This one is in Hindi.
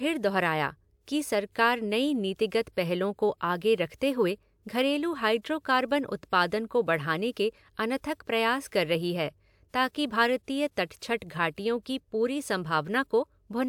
फिर दोहराया कि सरकार नई नीतिगत पहलों को आगे रखते हुए घरेलू हाइड्रोकार्बन उत्पादन को बढ़ाने के अनथक प्रयास कर रही है ताकि भारतीय तटछट घाटियों की पूरी संभावना को